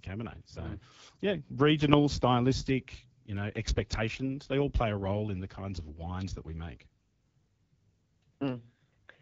Cabernet. So, mm. yeah, regional, stylistic, you know, expectations, they all play a role in the kinds of wines that we make. Mm.